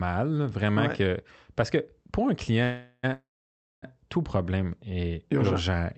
normal, vraiment que. Parce que pour un client, tout problème est urgent,